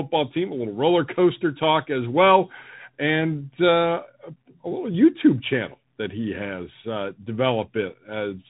football team, a little roller coaster talk as well, and uh, a little YouTube channel that he has uh, developed, uh,